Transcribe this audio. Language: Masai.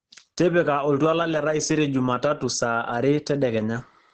tipika oltuala le taisere jumatatu saa are tedekenya